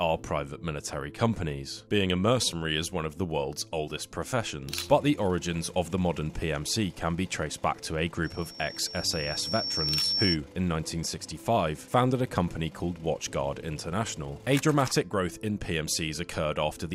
are private military companies? Being a mercenary is one of the world's oldest professions, but the origins of the modern PMC can be traced back to a group of ex-SAS veterans who, in 1965, founded a company called WatchGuard International. A dramatic growth in PMCs occurred after the